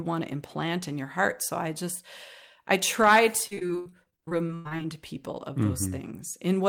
want to implant in your heart. So I just, I try to remind people of those mm-hmm. things in